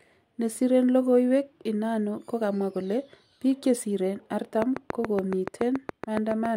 Nesiren logowek inano kokamwa kole pik chesiren 40 kokomiten maandamano